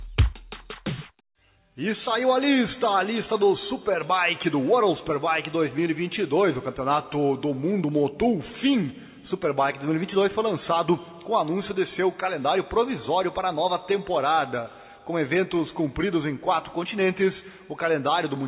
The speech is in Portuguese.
E saiu a lista, a lista do Superbike, do World Superbike 2022, o campeonato do mundo Motul Fim Superbike 2022 foi lançado com o anúncio de seu calendário provisório para a nova temporada. Com eventos cumpridos em quatro continentes, o calendário do